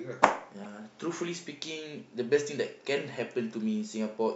ya truthfully speaking the best thing that can happen to me in Singapore